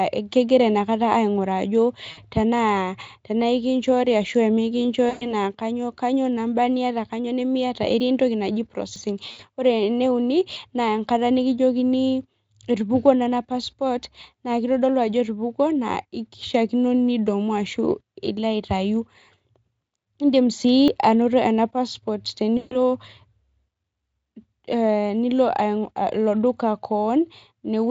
inakata ainguraa ajo tenaa enkichori tana mikinchori namba niata etii entoki naji processing ore eneuni na enkata nikijokini etupukuo nona [cs,] passport etupukuo na kishakino pidumu ashu pilo aitau indim sii ainoto ena passport tenilo e ilo duka keon